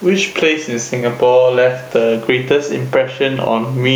which place in Singapore left the greatest impression on